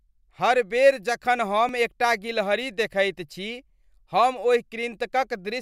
हर बेर जखन हम एकटा गिलहरी देखैत छी, हम ओहि कृन्तकक